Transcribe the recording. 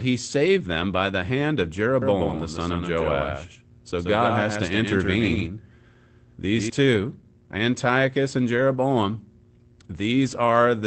he saved them by the hand of Jeroboam the son of Joash. So God has to intervene. These two, Antiochus and Jeroboam, these are the